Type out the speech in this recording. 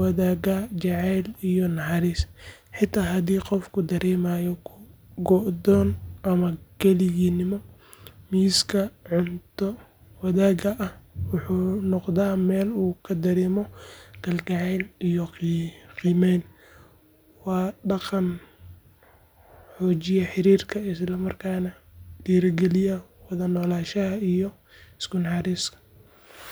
wadaagaa jacayl iyo naxariis. Xitaa haddii qofku dareemayo go’doon ama keligii-nimo, miiska cunto wadaagga ah wuxuu u noqdaa meel uu ku dareemo kalgacayl iyo qiimeyn. Waa dhaqan xoojiya xiriirka, isla markaana dhiirrigeliya wada noolaanshaha iyo isu naxariista.